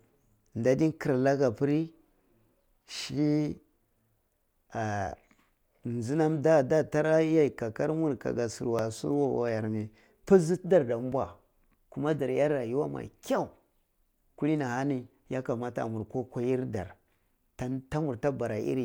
ndadi kirana ga apiri shi ah nji nam dada tara yei kakar muryi ka ga shir wasu war yar ni pizi tidara nbwa kum a dar iya raguwe mai kiyau kulini ah ani yakamata amur kwsi kayir dar dan tamur ta bara iri